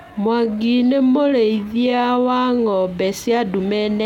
Mwangi nĩ mũrĩithia wa ng'ombe cia ndume